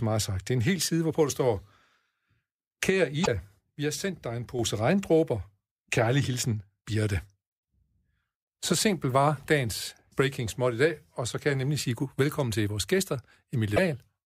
så meget sagt. Det er en hel side, hvorpå der står, Kære Ida, vi har sendt dig en pose regndråber. Kærlig hilsen, Birte. Så simpel var dagens breaking smart i dag, og så kan jeg nemlig sige velkommen til vores gæster, Emilie Val